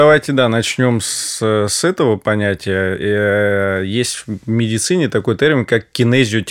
давайте, да, начнем с, с этого понятия. Э, есть в медицине такой термин, как кинезиотерапия.